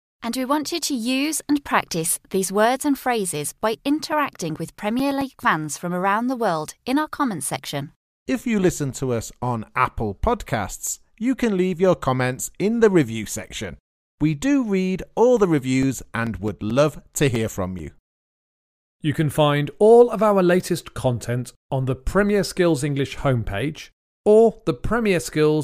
And we want you to use and practice these words and phrases by interacting with Premier League fans from around the world in our comments section. If you listen to us on Apple Podcasts, you can leave your comments in the review section. We do read all the reviews and would love to hear from you. You can find all of our latest content on the Premier Skills English homepage or the Premier Skills